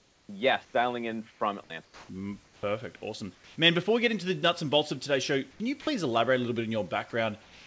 Yes, dialing in from Atlanta. Mm, perfect. Awesome. Man, before we get into the nuts and bolts of today's show, can you please elaborate a little bit on your background